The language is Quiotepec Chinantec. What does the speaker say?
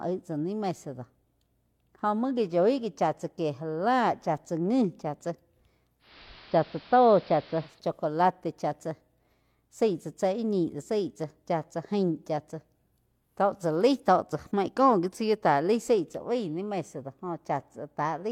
aig tsá ni mesa do go muo gá yoi gá chá tsá kie já láh chá tsá ngi chá tsá, há tsá tó chá tsá, chcolate cha tsá, zaí tsá tsá ih ñi do zaí tsáh chá tzá jain chá tsá tó chá laig tó cha maig cóh gi chi tá laig zaí tsá baí ni mesa do gó chá tsá tá laig